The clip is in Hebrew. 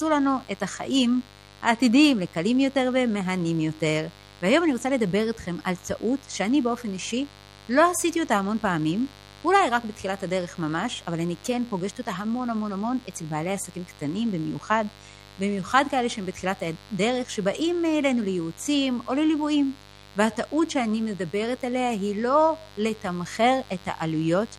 לנו את החיים העתידיים לקלים יותר ומהנים יותר. והיום אני רוצה לדבר איתכם על טעות שאני באופן אישי לא עשיתי אותה המון פעמים, אולי רק בתחילת הדרך ממש, אבל אני כן פוגשת אותה המון המון המון אצל בעלי עסקים קטנים במיוחד, במיוחד כאלה שהם בתחילת הדרך, שבאים אלינו לייעוצים או לליוויים. והטעות שאני מדברת עליה היא לא לתמחר את העלויות